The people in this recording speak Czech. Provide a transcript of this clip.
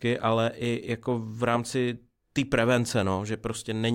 ale i jako v rámci ty prevence, no, že prostě není,